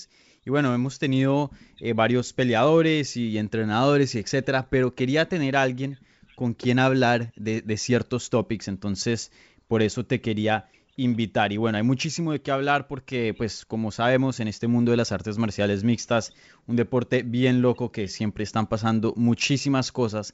Y bueno, hemos tenido eh, varios peleadores y entrenadores y etcétera, pero quería tener a alguien con quien hablar de, de ciertos topics. Entonces, por eso te quería invitar. Y bueno, hay muchísimo de qué hablar porque, pues, como sabemos, en este mundo de las artes marciales mixtas, un deporte bien loco que siempre están pasando muchísimas cosas